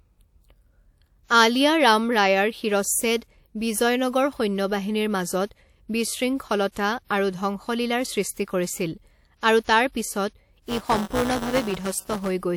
আলিয়া ৰাম ৰায়াৰ শিৰচ্ছেদ বিজয়নগৰ সৈন্যবাহিনীৰ মাজত বিশৃংখলতা আৰু ধ্বংসলীলাৰ সৃষ্টি কৰিছিল, আৰু তাৰ পিছত ই সম্পূৰ্ণভাৱে বিধ্বস্ত হৈ